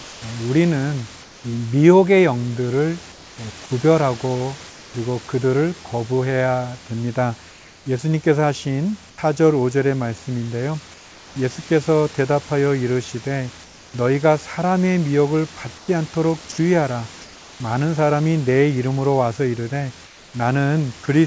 예, 우리는 이 미혹의 영들을 구별하고 그리고 그들을 거부해야 됩니다. 예수님께서 하신 4절 5절의 말씀인데요. 예수께서 대답하여 이르시되 너희가 사람의 미혹을 받지 않도록 주의하라. 많은 사람이 내 이름으로 와서 이르되 나는